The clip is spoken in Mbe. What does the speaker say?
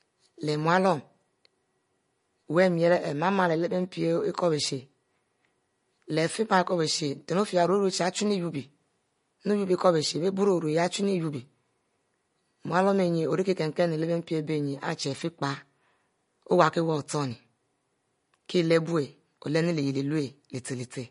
leh mualuom wu ari miel ari mama beh mpi ekubish leh fie ma ekuubishe rue-rue chic i chu nu iyobie yoru rwu chic ekwbish, ibie boro urue yah ichu nu yubic mualuom nyin ori kie ki. m-kim leh mpi abie nyin pre chie fic ie oyu yu ovhin ki lebu olennu lyieh-leh chieh